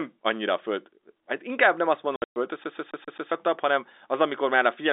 nem annyira föld, hát inkább nem azt mondom, hogy földhöz ragadtabb, hanem az, amikor már a figyelembe